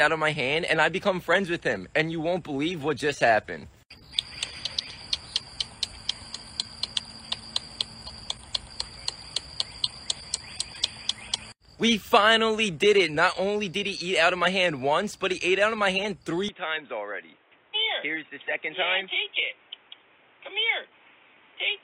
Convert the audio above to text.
out of my hand and I become friends with him. And you won't believe what just happened. We finally did it. Not only did he eat out of my hand once, but he ate out of my hand three times already. Here. Here's the second yeah, time. Take it. Come here. Take